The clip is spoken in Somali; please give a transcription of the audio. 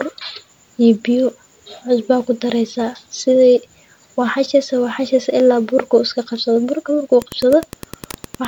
iyo biyo cusbo aa kudareysaah sidi waxasheysaah ila burka iskaqabsado,